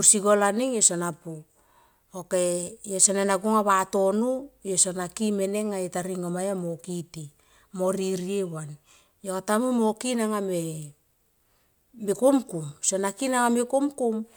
si gol aning yo sona pu. Ok yo sene na go nga vatono sona ki mene nga yo ta ringo mayo mo kiti, mo ririe van. Yo kata mui no ki nanga me komkom sona ki nanga me komkom